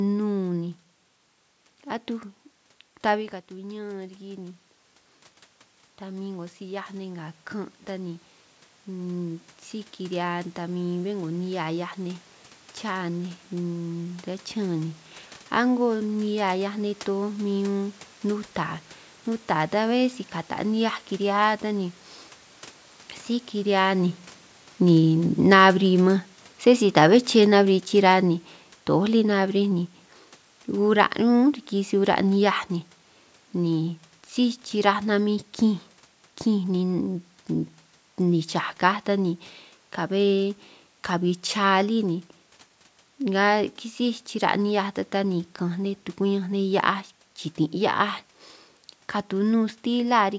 nnun ni atuj ta'bi katu ñan riki ni, ta min 'ngo si 'hiaj nej nga kan' ta ni síj kiri'hia ta min ni bé 'ngo nihia 'hiaj nej cha nej, chuhua chiñán ni a'ngo nihia 'hiaj nej to min nuta nuta ta bé si kata' nihiaj kirihia ta ni síj kiri'hia ni nabri man, sé si ta bé' che nabri chira toj lí nabrij ni ura' ñún riki si ura' nihiaj ni ni síj chiraj namin kinj kinj ni, nichaj ka ta ni ka'be kabi cha lí ni nga kisíj chira' nihiaj nej ta ni ka'anj nej tuku'ñanj nej hia'aj chitin hia'aj katu nnun stila